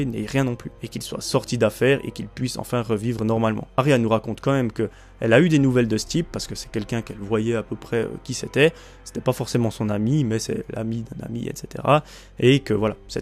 n'ait rien non plus, et qu'il soit sorti d'affaires, et qu'il puisse enfin revivre normalement. Ariane nous raconte quand même que elle a eu des nouvelles de ce type parce que c'est quelqu'un qu'elle voyait à peu près euh, qui c'était. C'était pas forcément son ami, mais c'est l'ami d'un ami, etc. Et que voilà, cette